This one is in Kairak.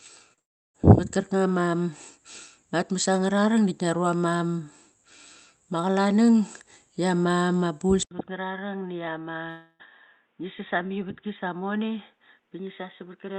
vat karkanga mat mas anga rar rang nakt ngia ru ama qalanang, nia ma bul savat nga rar rang nakt ama, ngi sas ama ivatki samone. Ngi sas savat karekt ama